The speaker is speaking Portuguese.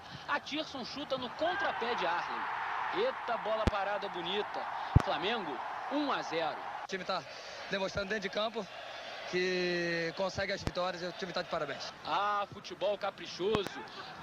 a Tirson chuta no contrapé de Arlen. Eita bola parada bonita. Flamengo, 1 a 0. O time está demonstrando dentro de campo que consegue as vitórias e o time está de parabéns. Ah, futebol caprichoso.